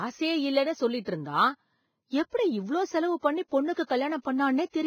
காசே இல்லேன்னு சொல்லிட்டிருந்தான், எப்படி இவ்ளோ செலவு பண்ணி பொண்ணுக்கு கல்யாணம் பண்ணான்னே